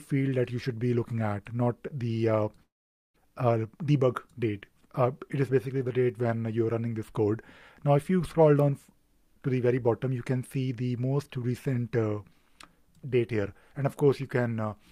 field that you should be looking at, not the uh, uh, debug date. Uh, it is basically the date when you're running this code. Now, if you scroll down to the very bottom, you can see the most recent uh, date here. And of course, you can uh,